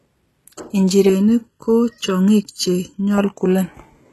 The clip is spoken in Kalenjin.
nchirenik ko chong'ik che nyolkulen